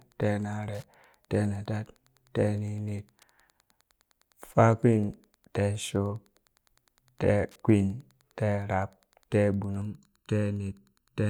teenare, teenatad, teeninit, fakwinteeshub, teekwin, teerab, teegbunung, teenet,